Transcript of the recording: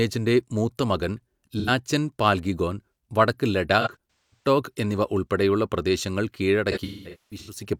മൂത്തമകൻ Lachen Palgyigon വടക്ക് Ladakh, Rutog എന്നിവ ഉൾപ്പടെയുള്ള പ്രദേശങ്ങൾ കീഴടക്കിയതായി വിശ്വസിക്കപ്പെടുന്നു.